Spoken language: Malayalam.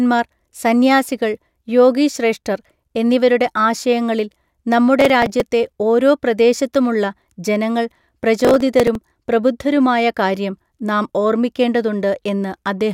സന്യാസികൾ, യോഗി ശ്രേഷ്ഠർ എന്നിവരുടെ ആശയങ്ങളിൽ നമ്മുടെ രാജ്യത്തെ ഓരോ പ്രദേശത്തുമുള്ള ജനങ്ങൾ പ്രചോദിതരും പ്രബുദ്ധരുമായ കാര്യം നാം ഓർമിക്കേണ്ടതുണ്ട് എന്ന് അദ്ദേഹം